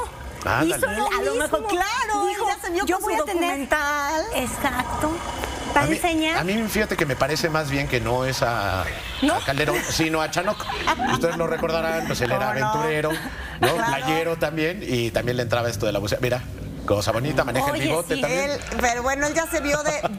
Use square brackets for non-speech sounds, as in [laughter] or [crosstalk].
Ah, hizo a lo mejor, claro, yo voy a documental. Exacto. Para enseñar. A mí, fíjate que me parece más bien que no es a, Calderón, sino a Chanoc. Ustedes lo recordarán, pues él [laughs] era oh, aventurero, ¿no? playero también, y también le entraba esto de la música. Mira. Cosa bonita, maneja el bigote también. pero bueno, él ya se vio de